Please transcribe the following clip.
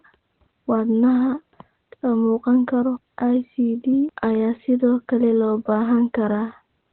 Wadnaha La-Muuqan Karo (ICD) ayaa sidoo kale loo baahan karaa.